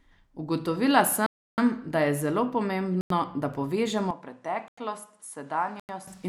Ugotovila sem, da je zelo pomembno, da povežemo preteklost, sedanjost